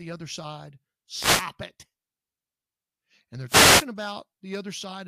the other side. Stop it. And they're talking about the other side